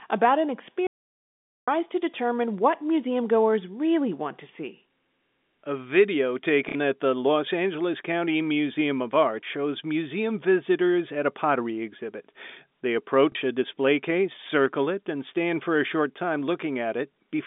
about an experiment tries to determine what museum goers really want to see. A video taken at the Los Angeles County Museum of Art shows museum visitors at a pottery exhibit. They approach a display case, circle it, and stand for a short time looking at it